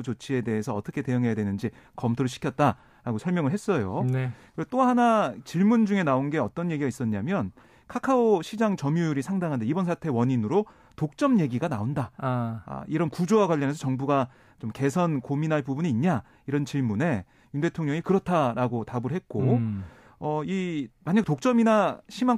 조치에 대해서 어떻게 대응해야 되는지 검토를 시켰다. 라고 설명을 했어요. 네. 그리고 또 하나 질문 중에 나온 게 어떤 얘기가 있었냐면 카카오 시장 점유율이 상당한데 이번 사태 원인으로 독점 얘기가 나온다. 아. 아 이런 구조와 관련해서 정부가 좀 개선 고민할 부분이 있냐 이런 질문에 윤 대통령이 그렇다라고 답을 했고 음. 어, 이, 만약 독점이나 심한